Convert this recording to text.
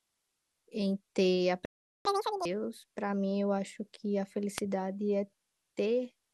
em ter a presença de Deus. Pra mim, eu acho que a felicidade é ter